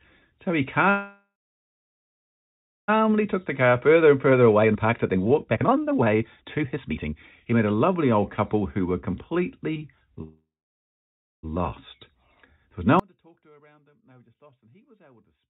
So he calmly took the car further and further away and parked it, then walked back. And on the way to his meeting, he met a lovely old couple who were completely lost. There was no